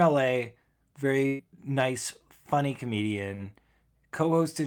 LA, very nice, funny comedian, co hosted